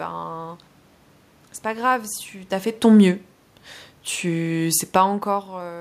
ben c'est pas grave, tu t'as fait de ton mieux. Tu c'est pas encore